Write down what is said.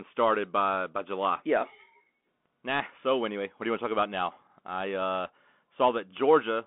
started by by July. Yeah. Nah. So anyway, what do you want to talk about now? I uh, saw that Georgia